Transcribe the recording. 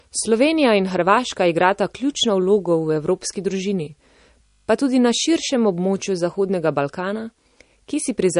Slovenija in Hrvaška igrata ključno vlogo v evropski družini, pa tudi na širšem območju zahodnega Balkana, ki si